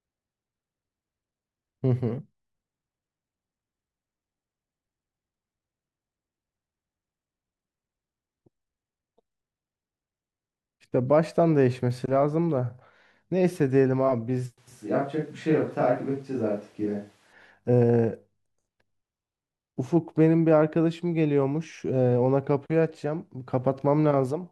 Hı hı. İşte baştan değişmesi lazım da. Neyse diyelim abi biz yapacak bir şey yok. Takip edeceğiz artık yine. Ee, Ufuk benim bir arkadaşım geliyormuş. Ee, ona kapıyı açacağım. Kapatmam lazım.